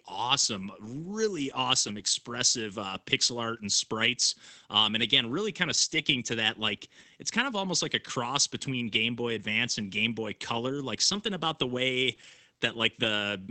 awesome, really awesome, expressive uh, pixel art and sprites. Um, and again, really kind of sticking to that, like it's kind of almost like a cross between Game Boy Advance and Game Boy Color, like something about the way that like the